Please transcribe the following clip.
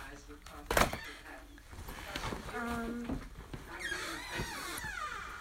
Um.